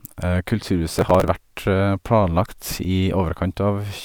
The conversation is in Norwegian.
Kulturhuset har vært planlagt i overkant av